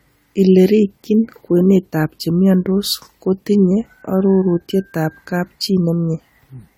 Ilerikyin kwenetab chemiondos kotinye orurutietab kapchi nemi.